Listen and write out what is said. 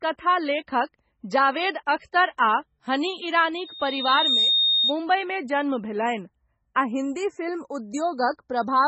पटकथा लेखक जावेद अख्तर आ हनी ईरानीक परिवारमे मुम्बइमे जन्म भेलनि, आ हिन्दी फिल्म उद्योगक प्रभावमे